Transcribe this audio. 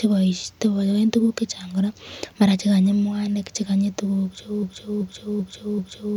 cheboen tukuk chechang kora maran chekanyi mwanik, chekanyi tukuk cheuu